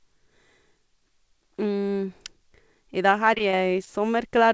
I dag har jeg sommerklær